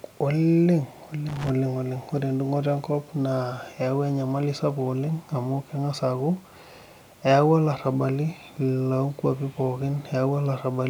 oleng ore endungoto enkop eyawua nyamalitin kumok oleng amu eyawua larabali lonkwapi poki eyawua